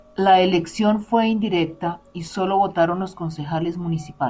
La elección fue indirecta y solo votaron los Concejales Municipales.